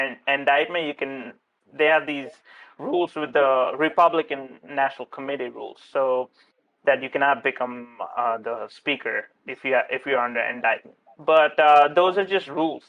an indictment, you can they have these rules with the Republican National Committee rules, so that you cannot become uh, the speaker if you if you're under indictment. But uh, those are just rules;